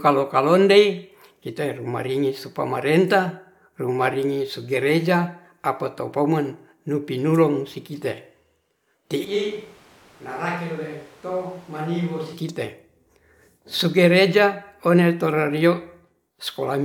mokalo-kalondei kite maringis supamarentah rumaringi soogereja apato pomen nu pi nurung si kite ki'i narakele to maniwo si kite su gereja one torario sekolah